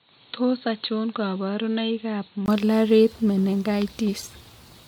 Tos achon kabarunaik ab Mollaret meningitis ?